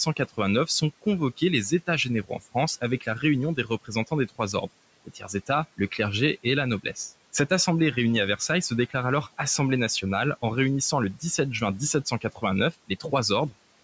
1789 sont convoqués les États généraux en France avec la réunion des représentants des trois ordres, le tiers-État, le clergé et la noblesse. Cette assemblée réunie à Versailles se déclare alors Assemblée nationale en réunissant le 17 juin 1789 les trois ordres